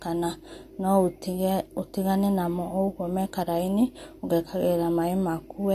kana no ũtĩgane namo oũguo me karai-inĩ ũgekagĩrĩra maĩ makũ